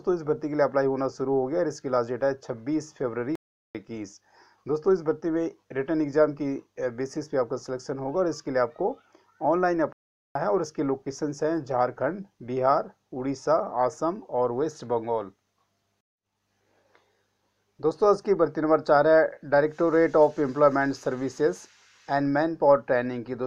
दोस्तों इस भर्ती के लिए अप्लाई होना शुरू हो गया और इसकी लास्ट डेट है छब्बीस फरवरी दोस्तों इस भर्ती में रिटर्न एग्जाम की बेसिस पे आपका सिलेक्शन होगा और इसके लिए आपको ऑनलाइन है और इसके लोकेशंस हैं झारखंड बिहार उड़ीसा आसम और वेस्ट बंगाल दोस्तों आज की भर्ती नंबर चार है directorate of employment services and manpower training की